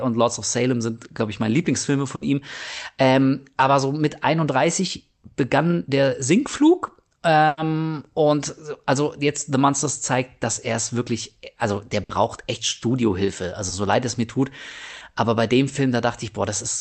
und Lords of Salem sind, glaube ich, meine Lieblingsfilme von ihm. Ähm, aber so mit 31 begann der Sinkflug ähm, und also jetzt The Monsters zeigt, dass er es wirklich, also der braucht echt Studiohilfe. Also so leid es mir tut. Aber bei dem Film, da dachte ich, boah, das ist